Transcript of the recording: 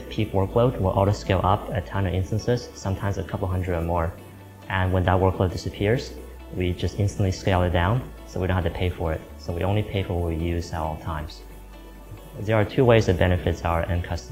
peak workload, we'll auto-scale up a ton of instances, sometimes a couple hundred or more. And when that workload disappears, we just instantly scale it down so we don't have to pay for it. So we only pay for what we use at all times. There are two ways that benefits our end customer.